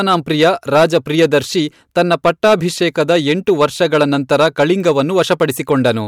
ದೇವಾನಾಂಪ್ರಿಯ, ರಾಜ ಪ್ರಿಯದರ್ಶಿ ತನ್ನ ಪಟ್ಟಾಭಿಷೇಕದ ಎಂಟು ವರ್ಷಗಳ ನಂತರ ಕಳಿಂಗವನ್ನು ವಶಪಡಿಸಿಕೊಂಡನು.